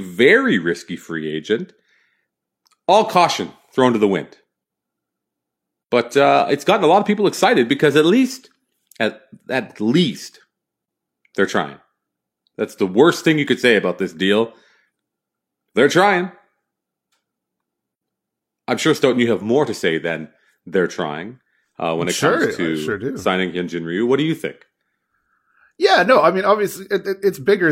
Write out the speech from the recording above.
very risky free agent. All caution thrown to the wind. But uh, it's gotten a lot of people excited because at least, at, at least, they're trying. That's the worst thing you could say about this deal. They're trying. I'm sure Stoeten, you have more to say than they're trying uh, when it sure, comes to sure signing Hyunjin Ryu. What do you think? Yeah, no, I mean, obviously, it, it, it's bigger